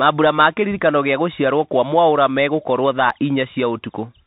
mambura ma kĩririkano gĩa gũciarwo kwa mwaũra megũkorwo thaa inyanya cia ũtukũ